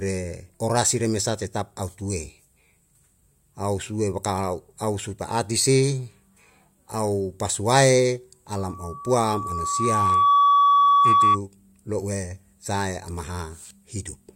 re orasi re mesa tetap au tue au sue bakau au su taati se au pasuae alam au puam ana sia untuk lo'ue sae amaha hidup.